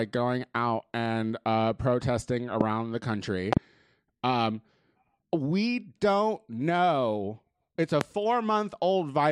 going out and uh, protesting around the country. Um, we don't know. It's a four month old